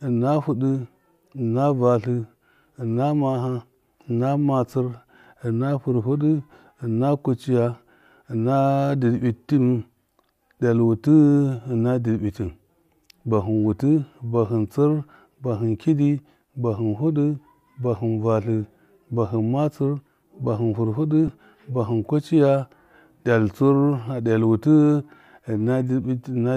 ɨna fɨɗɨ vatlɨ, ɨna maha, ɨna matsir, ɨna fɨrfɨdɨ, ɨna kuciya, ɨnaaa dirbi tini, del wutɨ ɨna dirbi tɨm, bahɨn wutɨ, bahɨn tsir, bahɨn kidi, bahɨn fɨdɨ, bahɨn vatlɨ, bahɨn matsir, bahɨn firdɨ, bahɨn kuciya del tsir ɨna- ina